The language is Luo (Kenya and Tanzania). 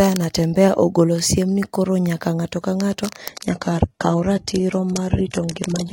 niatembea ogolosiem nii koro niyaka nigato kanigato niyaka kaw ratiro mar rito nigima